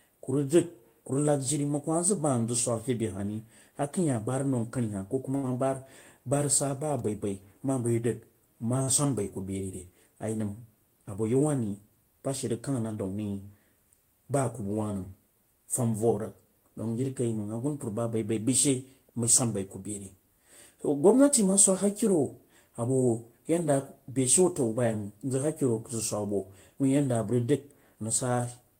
Kurah zag kurag nag jiri mang ku ma zəg bahah nzag zwag ke beheh ri akjinha na zag zwg ke behah to a akinhah ba rag nang kai hah ku ba rag sa ba abaibai ma dag mma swan sai ku be rire? Ayi nəm dou nzi ba a ku bag woh nam fam va ardg dong jiri kai manh agunpari ba bai bai bəishe, bai swon byi ku be rii to gwamnaty wsag hakivo ao yanda a beshin atom baye nang zang hankaroswag do wui yanda abag rag dag nara sa